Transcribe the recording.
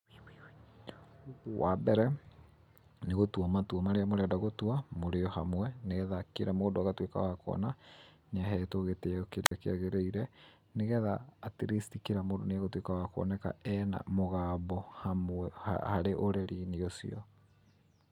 Wa mbere, nĩ gũtua matua marĩa mũrenda gũtũa mũrĩ o hamwe, nĩgetha kila mũndũ agatuĩka wa kuona nĩ ahetwo gĩtĩyo kĩrĩa kĩagĩrĩire, nĩgetha at least kila mũndũ nĩegũtuĩka wa kuoneka ena mũgambo hamwe harĩ ũreri-inĩ ũcio.